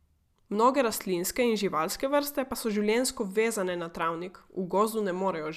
Mnoge rastlinske in živalske vrste pa so življenjsko vezane na travnik, v gozdu ne morejo